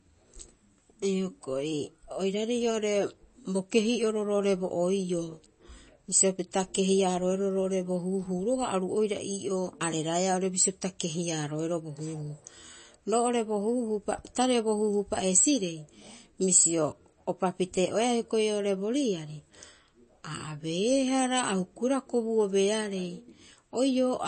Hioko'i oiraorei o'ore bo kehi'oro roo'ore bo'oioo, bisio pita kehiaroero roo'ore bo huuhuu roga'a oru'ora i'oo areraea oo'ore bisiopita kehia roeroo bo huuhuu. Ro'ore bo huuhuu tareo huuhuu pa'eesirei bisio opapitee oea hioko'i oo'ore boriari, a'abee hara ahukuihara kobuobearei, oioo